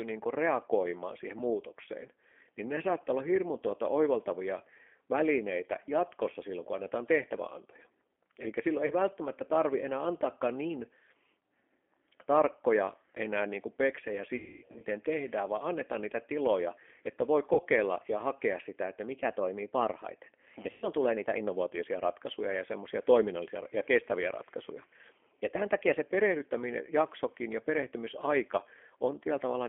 niin kuin reagoimaan siihen muutokseen, niin ne saattaa olla hirmu tuota oivaltavia välineitä jatkossa silloin, kun annetaan tehtäväantoja. Eli silloin välttämättä tarvi enää antaakaan niin tarkkoja enää niin kuin peksejä siitä, että miten tehdään, vaan annetaan niitä tiloja, että voi kokeilla ja hakea sitä, että mikä toimii parhaiten. Ja silloin tulee niitä innovaatioisia ratkaisuja ja semmoisia toiminnallisia ja kestäviä ratkaisuja. Ja tämän takia se perehdyttäminen jaksokin ja perehtymisaika on tietyllä tavalla